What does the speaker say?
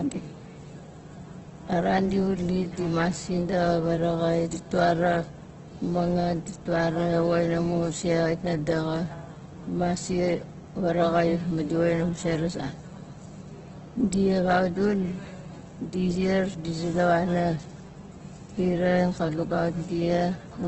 nandi a ran di wut lis dimas sindaxa vaaraxai di store mangat di store amu se xawik na daxa mas siar vaaraxai ma di woxin amu se ra zan dia vaudul di siar di zi la wana piran ka lugaut dia